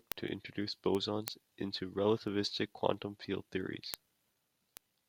to introduce bosons into relativistic quantum field theories.